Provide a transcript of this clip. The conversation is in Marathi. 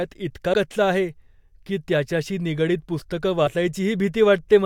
इतका कच्चा आहे की त्याच्याशी निगडीत पुस्तकं वाचायचीही भीती वाटते